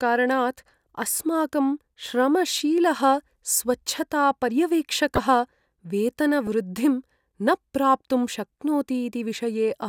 कारणात् अस्माकं श्रमशीलः स्वच्छतापर्यवेक्षकः वेतनवृद्धिं न प्राप्तुं शक्नोति इति विषये